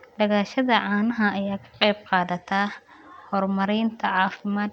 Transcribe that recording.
Dhaqashada caanaha ayaa ka qayb qaadata horumarinta caafimaadka